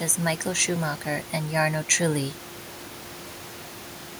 as Michael Schumacher and Jarno Trulli.